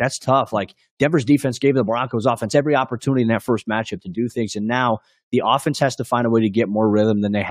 that's tough. Like Denver's defense gave the Broncos offense every opportunity in that first matchup to do things. And now the offense has to find a way to get more rhythm than they